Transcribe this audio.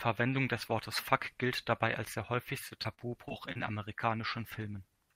Verwendung des Wortes Fuck gilt dabei als der häufigste Tabubruch in amerikanischen Filmen.